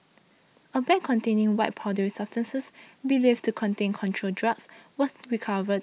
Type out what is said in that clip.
a bag containing white powdery substances believed to contain controlled drugs was recovered